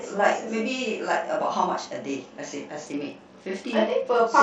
like maybe like about how much a day esti~ estimate fifty